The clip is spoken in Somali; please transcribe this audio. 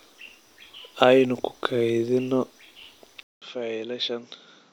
Aynu ku kaydinno faylashan